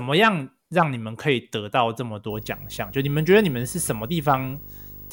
么样让你们可以得到这么多奖项？就你们觉得你们是什么地方